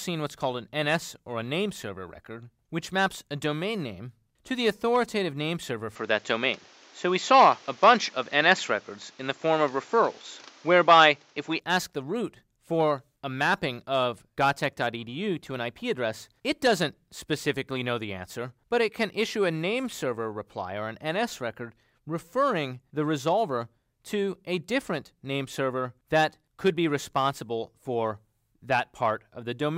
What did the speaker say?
seen what's called an NS or a name server record, which maps a domain name to the authoritative name server for that domain. So we saw a bunch of NS records in the form of referrals, whereby if we ask the root for a mapping of gatech.edu to an IP address, it doesn't specifically know the answer, but it can issue a name server reply or an NS record referring the resolver to a different name server that could be responsible for that part of the domain